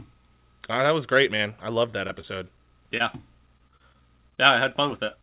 Uh, that was great, man. I loved that episode. Yeah. Yeah, I had fun with it.